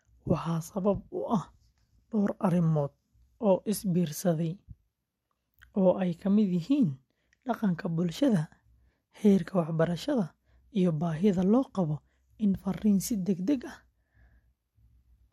waxaa sabab u ah dhowr arrimood oo isbiirsaday, oo ay ka mid yihiin dhaqanka bulshada, heerka waxbarashada, iyo baahida loo qabo in fariin si degdeg ah